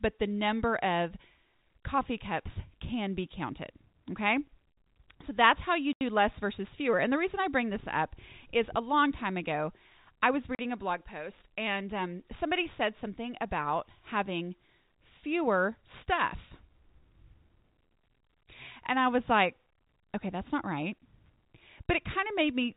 but the number of coffee cups can be counted. Okay. So that's how you do less versus fewer. And the reason I bring this up is a long time ago, I was reading a blog post and um, somebody said something about having fewer stuff. And I was like, okay, that's not right. But it kind of made me